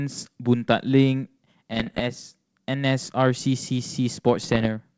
Boon Tat Link and S N S R C C Sea Sports Centre